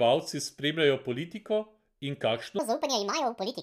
prebivalci spremljajo politiko in kakšno zaupanje imajo v politike?